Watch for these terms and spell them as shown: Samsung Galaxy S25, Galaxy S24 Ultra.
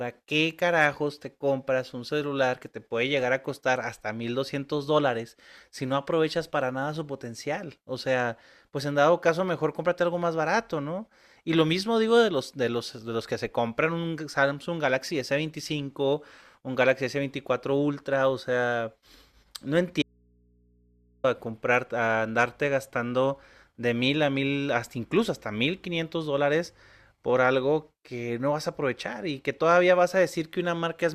qué carajos te compras un celular que te puede llegar a costar hasta 1.200 dólares si no aprovechas para nada su potencial? O sea, pues en dado caso mejor cómprate algo más barato, ¿no? Y lo mismo digo de los, de los, de los que se compran un Samsung Galaxy S25, un Galaxy S24 Ultra, o sea, no entiendo, a comprar, a andarte gastando de mil a mil, hasta incluso hasta mil quinientos dólares por algo que no vas a aprovechar y que todavía vas a decir que una marca es